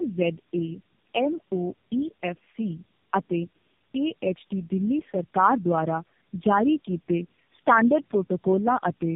CZA, MOEFC ਅਤੇ AHD Delhi ਸਰਕਾਰ ਦੁਆਰਾ ਜਾਰੀ ਕੀਤੇ ਸਟੈਂਡਰਡ ਪ੍ਰੋਟੋਕੋਲਾਂ ਅਤੇ